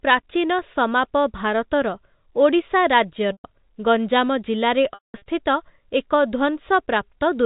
ପ୍ରାଚୀନ ସମାପ ଭାରତର ଓଡ଼ିଶା ରାଜ୍ୟର ଗଞ୍ଜାମ ଜିଲ୍ଲାରେ ଅବସ୍ଥିତ ଏକ ଧ୍ୱଂସପ୍ରାପ୍ତ